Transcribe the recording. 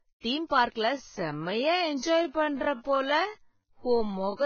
theme பார்க்ல செம்மயா enjoy பண்ற போல, உன்